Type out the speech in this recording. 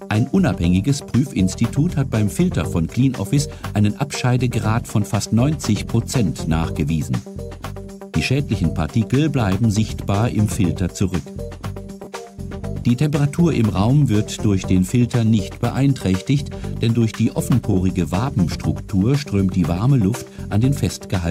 Ein unabhängiges Prüfinstitut hat beim Filter von CleanOffice einen Abscheidegrad von fast 90 Prozent nachgewiesen. Die schädlichen Partikel bleiben sichtbar im Filter zurück. Die Temperatur im Raum wird durch den Filter nicht beeinträchtigt, denn durch die offenporige Wabenstruktur strömt die warme Luft an den festgehaltenen